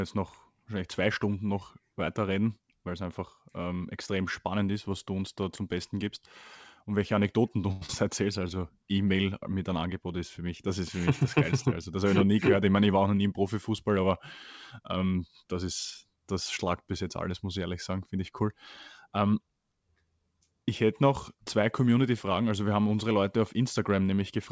jetzt noch wahrscheinlich zwei Stunden noch weiterreden, weil es einfach ähm, extrem spannend ist, was du uns da zum Besten gibst und welche Anekdoten du uns erzählst. Also E-Mail mit einem Angebot ist für mich, das ist für mich das Geilste. Also das habe ich noch nie gehört. Ich meine, ich war auch noch nie im Profifußball, aber ähm, das ist, das schlagt bis jetzt alles, muss ich ehrlich sagen, finde ich cool. Ähm, ich hätte noch zwei Community-Fragen. Also wir haben unsere Leute auf Instagram nämlich